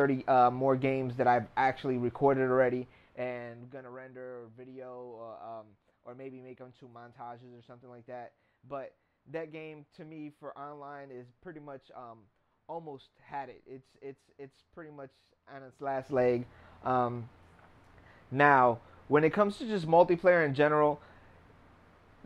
30 uh, more games that I've actually recorded already and gonna render video or, uh, um, or maybe make them two montages or something like that. But that game to me for online is pretty much um, almost had it. It's it's it's pretty much on its last leg. Um, now, when it comes to just multiplayer in general,